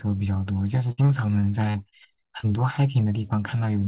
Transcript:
蛇比较多，就是经常能在很多 hiking 的地方看到有